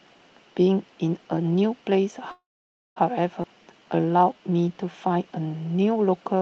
being in A new place however allowed me to find A new local